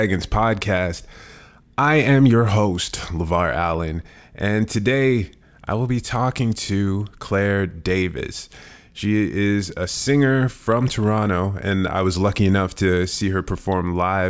Dragons podcast. I am your host, LeVar Allen, and today I will be talking to Claire Davis. She is a singer from Toronto, and I was lucky enough to see her perform live